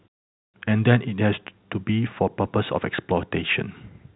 and then it has to be for the purpose of exploitation